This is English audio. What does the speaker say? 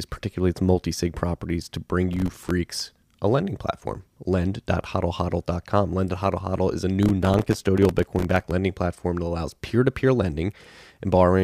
particularly its multi sig properties, to bring you freaks a lending platform, lend.hodlhodl.com. Lend.hodlhodl is a new non custodial Bitcoin backed lending platform that allows peer to peer lending and borrowing